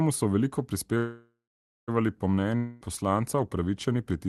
temu so veliko prispevali po mnenju poslanca upravičeni pritiski